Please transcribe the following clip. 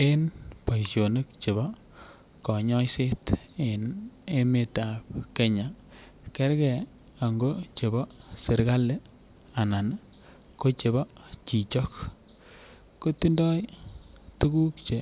En boisionik chebo kanyaiset emetab Kenya kergei ango chebo serkali anan ko chebo chichok ko tindoi tuguk Che